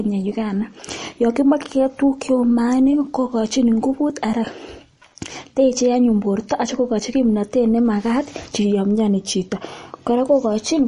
Yoon komakienge kouu mayainik ih teche anyun borto asikikochi kimnatet nemagaat yamiani chito kokochin